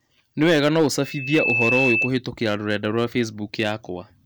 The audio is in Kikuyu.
Nĩ wega no úcabithia ũhoro ũyũkũhītũkīra rũrenda rũa facebook yakwa